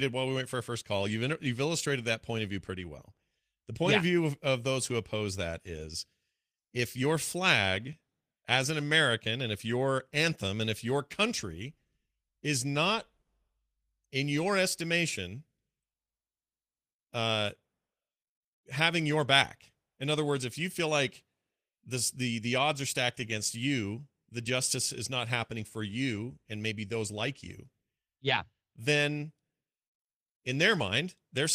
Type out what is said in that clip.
while we went for our first call. You've you've illustrated that point of view pretty well. The point yeah. of view of, of those who oppose that is if your flag as an American and if your anthem and if your country is not, in your estimation, uh, having your back. In other words, if you feel like this, the, the odds are stacked against you, the justice is not happening for you and maybe those like you. Yeah. Then, in their mind, their